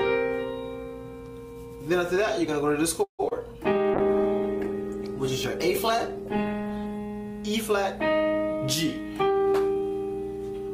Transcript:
Then after that, you're gonna go to this chord, which is your A flat, E flat, G.